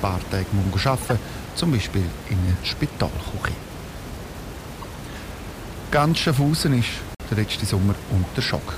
paar Tage arbeiten müssen, zum Beispiel in einer Spitalküche. Ganz Schaffhausen ist der letzte Sommer unter Schock